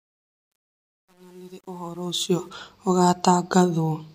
Gũtiramenyekana nĩ rĩ ũhoro ũcio ũgatangathwo